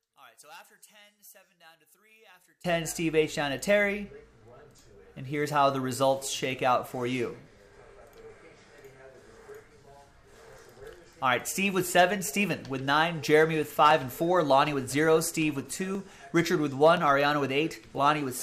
All right, so after 10, 7 down to 3. After 10, Steve H down to Terry. And here's how the results shake out for you. All right, Steve with seven, Steven with nine, Jeremy with five and four, Lonnie with zero, Steve with two, Richard with one, Ariana with eight, Lonnie with